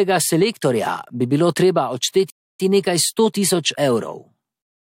tujega selektorja bi bilo treba odšteti nekaj sto tisoč evrov.